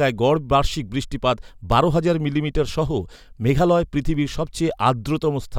গড় বার্ষিক বৃষ্টিপাত বারো হাজার মিলিমিটারসহ, মেঘালয় পৃথিবীর সবচেয়ে আর্দ্রতম স্থান।